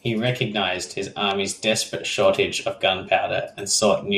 He recognized his army's desperate shortage of gunpowder and sought new